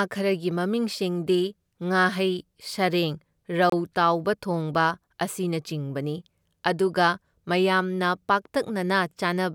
ꯈꯔꯒꯤ ꯃꯃꯤꯡꯁꯤꯡꯗꯤ ꯉꯥꯍꯩ, ꯁꯔꯦꯡ, ꯔꯧ ꯇꯥꯎꯕ ꯊꯣꯡꯕ, ꯑꯁꯤꯅꯆꯤꯡꯕꯅꯤ꯫ ꯑꯗꯨꯒ ꯃꯌꯥꯝꯅ ꯄꯥꯛꯇꯛꯅꯅ